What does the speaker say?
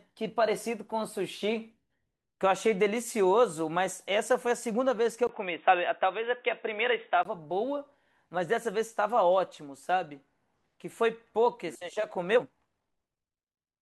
que parecido com o sushi, que eu achei delicioso, mas essa foi a segunda vez que eu comi, sabe? Ah, Talvez é porque a primeira estava boa, mas dessa vez estava ótimo, sabe? Que foi poke, você já comeu?